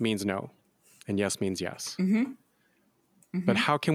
means no, and yes means yes. Mm-hmm. Mm-hmm. But how can we